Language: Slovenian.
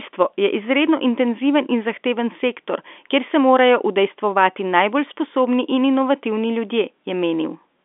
je izredno intenziven in zahteven sektor, kjer se morajo udejstvovati najbolj sposobni in inovativni ljudje, je menil.